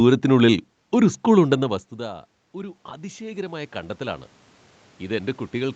ദൂരത്തിനുള്ളിൽ ഒരു സ്കൂൾ ഉണ്ടെന്ന വസ്തുത ഒരു അതിശയകരമായ കണ്ടെത്തലാണ്. ഇത് എന്റെ കുട്ടികൾക്ക്